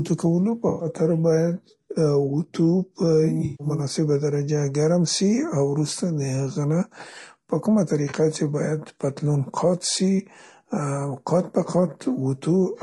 اوتو کول په خاطر باید اوتو په مناسبه درجه ګرم سي او وروسته د هغه نه په کومه طریقه څې پتلون قات سي قات قات اوتو